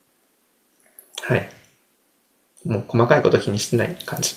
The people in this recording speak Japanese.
はい。もう細かいこと気にしてない感じ。